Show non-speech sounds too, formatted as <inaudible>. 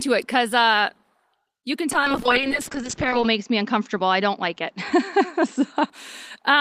into it because uh, you can tell I'm avoiding this because this parable makes me uncomfortable. I don't like it, <laughs> so,